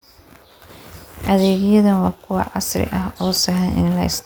Adeegyadani waa kuwo casri ah oo sahlan in la